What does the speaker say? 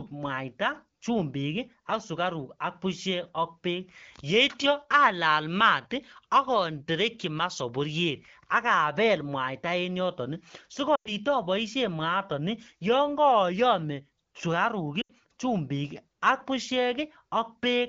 mwaita, chumbik ak sukaruk ak busiek ak beek. Yeityo alal mat ak aterekyi ma saburiet ak abel mwaita en yoton sigopit aboisien mwaaton yon kayome sukaruk, chumbik ak busiek ak beek